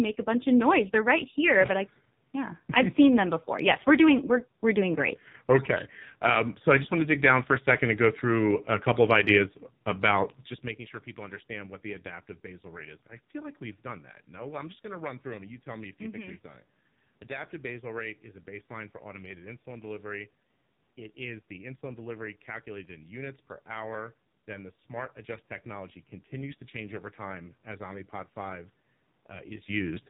make a bunch of noise. They're right here, but I yeah, I've seen them before. Yes, we're doing we're we're doing great. Okay, um, so I just want to dig down for a second and go through a couple of ideas about just making sure people understand what the adaptive basal rate is. But I feel like we've done that. No, I'm just going to run through them, and you tell me if you mm-hmm. think we've done it. Adaptive basal rate is a baseline for automated insulin delivery. It is the insulin delivery calculated in units per hour. Then the SmartAdjust technology continues to change over time as Omnipod 5 uh, is used